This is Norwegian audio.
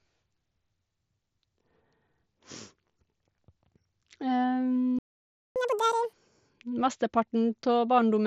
Jeg bodde der mesteparten tå barndommen